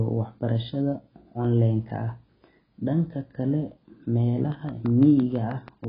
waxbarashada fican, miiga